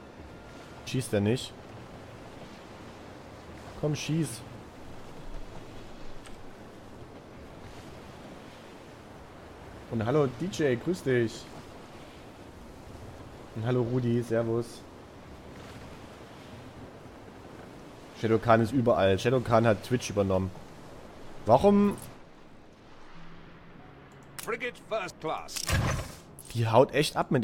schießt er nicht? Komm, schieß. Und hallo DJ, grüß dich. Und hallo Rudi, servus. Shadowkan ist überall. Shadowkan hat Twitch übernommen. Warum... Die haut echt ab mit